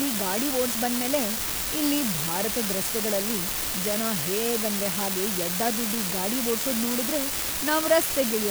ಗಾಡಿ ಓಡ್ಸ್‌ ಬಂದ್ಮೇಲೆ, ಇಲ್ಲಿ ಭಾರತದ್‌ ರಸ್ತೆಗಳಲ್ಲಿ ಜನ ಹೇಗಂದ್ರೆ ಹಾಗೇ ಯಡ್ಡಾದಿಡ್ಡಿ ಗಾಡಿ ಓಡ್ಸೋದ್‌ ನೋಡುದ್ರೆ ನಾವ್‌ ರಸ್ತೆಗಿಳ್ಯೋದೇ